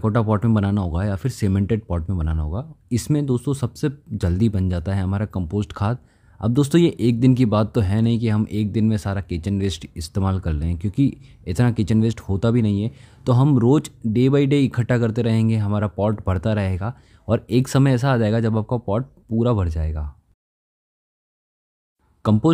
terracotta pot में बनाना होगा या फिर सीमेंटेड पॉट में बनाना होगा इसमें दोस्तों सबसे जल्दी बन जाता है हमारा कंपोस्ट खाद अब दोस्तों ये एक दिन की बात तो है नहीं कि हम एक दिन में सारा किचन वेस्ट इस्तेमाल कर लें क्योंकि इतना किचन वेस्ट होता भी नहीं है तो हम रोज़ डे बाई डे इकट्ठा करते रहेंगे हमारा पॉट भरता रहेगा और एक समय ऐसा आ जाएगा जब आपका पॉट पूरा भर जाएगा कंपोस्ट